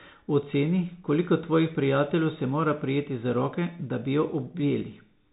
Oceni, koliko tvojih prijateljev se mora prijeti za roke, da bi jo objeli.